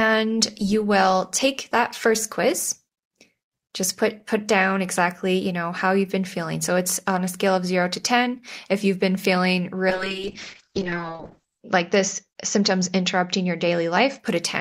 And you will take that first quiz. Just put put down exactly, you know, how you've been feeling. So it's on a scale of 0 to 10. If you've been feeling really, you know, like this symptoms interrupting your daily life, put a